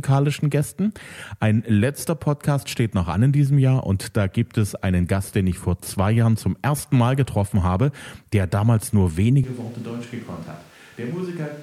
musikalischen Gästen. Ein letzter Podcast steht noch an in diesem Jahr und da gibt es einen Gast, den ich vor zwei Jahren zum ersten Mal getroffen habe, der damals nur wenige Worte Deutsch gekonnt hat. Der Musiker